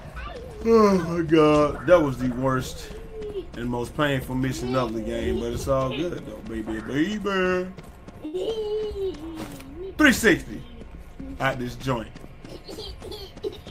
Oh my god, that was the worst and most painful mission of the game, but it's all good though, baby, baby. 360 at this joint.